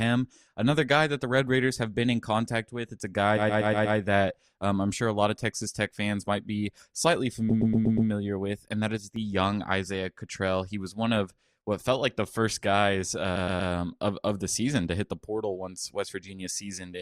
him. Another guy that the Red Raiders have been in contact with, it's a guy that um, I'm sure a lot of Texas Tech fans might be slightly familiar with, and that is the young Isaiah Cottrell. He was one of what felt like the first guys um, of, of the season to hit the portal once West Virginia season